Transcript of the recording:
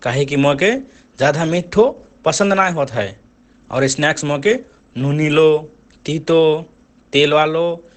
काहेकि मोके जाधा मिठो पसन्द नाए होत हए और स्न्याक्स मोके नुनिलो, तितो, तेलवालो